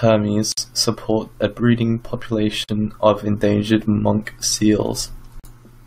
Hermes support a breeding population of endangered monk seals.